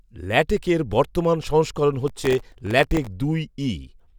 ল্যাটেক এর বর্তমান সংস্করণ হচ্ছে ল্যাটেক দুই ই